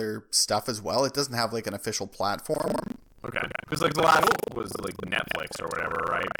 other stuff as well. It doesn't have like an official platform. Okay, because like the last cool. was like Netflix or whatever, right?